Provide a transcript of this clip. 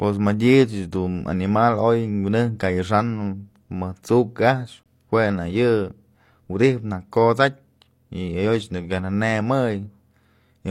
Pues madyë ëch animal oy wi'injëp oy ka ixanëp mëjk t'suk a'ax jue nak yë wëdyjpë nak kosatyë y ayoy nëkë yaj nënëmëy y